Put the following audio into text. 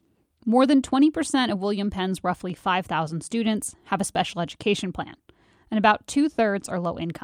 More than 20% of William Penn's roughly 5,000 students have a special education plan, and about two thirds are low income.